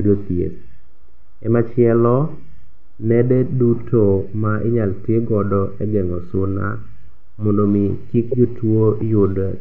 yudo thieth. E machielo, nede duto ma inyal tigodo e geng'o suna mondo omi kik jotuo yud